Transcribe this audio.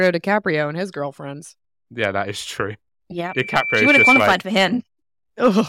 DiCaprio and his girlfriends. Yeah, that is true. Yeah. DiCaprio She would have qualified like, for him. Ugh.